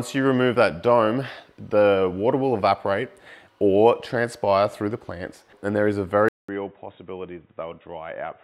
once you remove that dome, the water will evaporate or transpire through the plants, and there is a very real possibility that they'll dry out